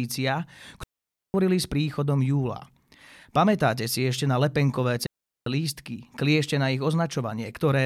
otvorili s príchodom júla. Pamätáte si ešte na lepenkové lístky, kliešte na ich označovanie, ktoré